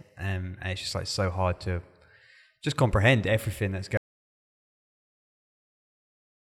um, and it's just like so hard to just comprehend everything that's going through